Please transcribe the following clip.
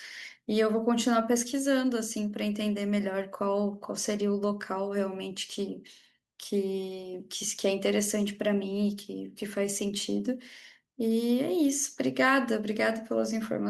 E eu vou continuar pesquisando assim para entender melhor qual qual seria o local realmente que que, que, que é interessante para mim e que, que faz sentido. E é isso. Obrigada, obrigada pelas